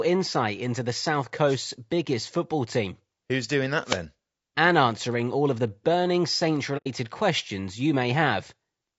insight into the South Coast's biggest football team. Who's doing that then? and answering all of the burning Saints related questions you may have,